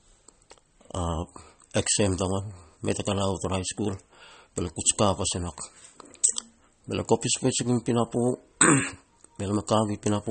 exam tagoan. Mei taka la u turu high school be lia kuj ka pasi nouk. Be lia kopis poij e gum pinapo be lia be ka gui pinapo,